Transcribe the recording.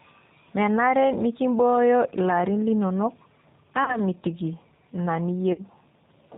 Menare nikimbooyo ilarin linono aamitiki ina niyieu.